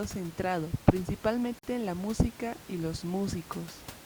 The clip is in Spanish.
centrado principalmente en la música y los músicos.